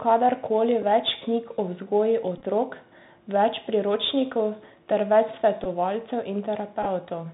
kadar koli več knjig o vzgoji otrok, več priročnikov ter več svetovalcev in terapevtov?